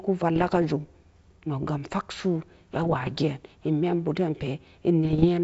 ku valla kajum non ga a faksu'u be wa gen e mee bu den pe e ne yenenbu